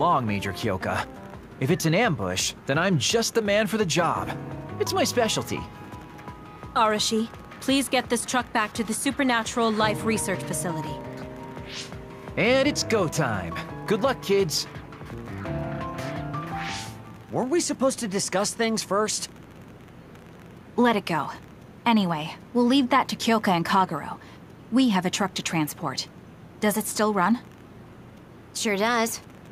along, Major Kyoka. If it's an ambush, then I'm just the man for the job. It's my specialty. Arashi, please get this truck back to the Supernatural Life Research Facility. And it's go time. Good luck, kids. Weren't we supposed to discuss things first? Let it go. Anyway, we'll leave that to Kyoka and Kagero. We have a truck to transport. Does it still run? Sure does.